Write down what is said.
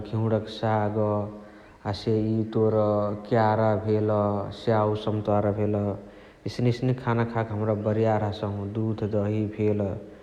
घिउणा क साग । हसे इय तोर क्यारा भेल, स्याउ, सम्त्वरा भेल । एस्ने एस्ने खान खाके हमरा बरियार हसहु । दुध, दही भेल